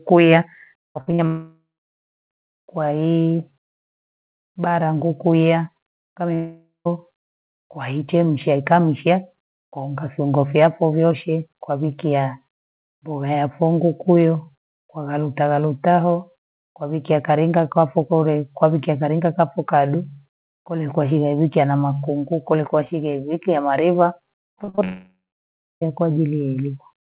ngukuya, kwa funye kwa hii bara ngukuya, kau baraho kwaichemsha ikamshe ankafunga fyako vyoshe kwa viki ya mboga ya kwanguku uyo kwa ghawalutawa lutaho, kwa viki yakalinga kwafo kule kwa wiki ya kalinga kafo kadu, kule ni kwahila viki ana makunguku ya shigevi, viki amaliva, kwakora achia kwa ajili yenu.